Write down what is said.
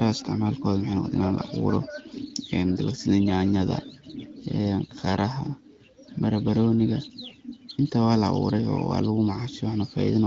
wabiga ,sidha yanyada, qaraha, barbaroniga intaba waa la aburaay oo waa lagu macashe oo faiddana